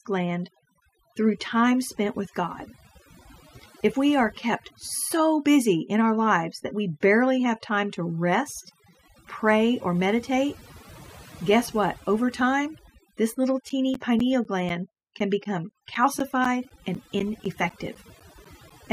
gland through time spent with God. If we are kept so busy in our lives that we barely have time to rest, pray, or meditate, guess what? Over time, this little teeny pineal gland can become calcified and ineffective.